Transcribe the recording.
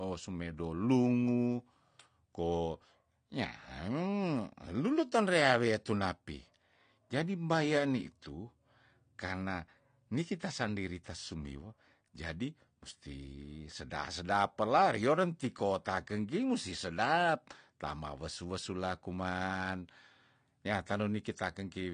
esumedo lungu ko nya lulut ton rea wea tu napi jadi mbaya nitu karna ni kita sandiri ta sumiwo jadi musti seda- sedap pela rioren tikota keng ki musti sedap tamba wesu wesu la kuman ya tanun niki taken kei